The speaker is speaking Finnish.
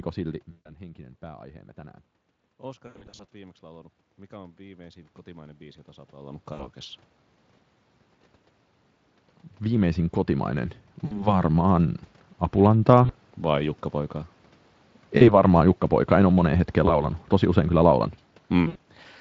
Niko silti henkinen pääaiheemme tänään. Oskari, mitä sä oot viimeksi laulanut? Mikä on viimeisin kotimainen biisi, jota sä oot laulanut karaokeissa? Viimeisin kotimainen? Varmaan Apulantaa. Vai Jukka Poikaa? Ei varmaan Jukka Poika. en ole moneen hetkeen laulanut. Tosi usein kyllä laulan. Mm.